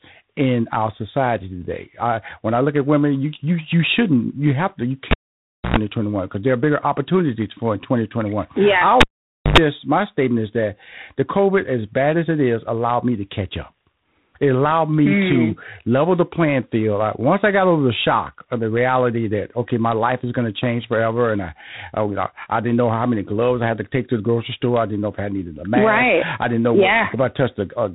in our society today. I, when I look at women, you you you shouldn't, you have to, you can't 2021 because there are bigger opportunities for in 2021. Yeah. I always this. My statement is that the COVID, as bad as it is, allowed me to catch up. It allowed me mm. to level the playing field. I, once I got over the shock of the reality that okay, my life is going to change forever, and I, I, uh, you know, I didn't know how many gloves I had to take to the grocery store. I didn't know if I needed a mask. Right. I didn't know yeah. what, if I touched a, a,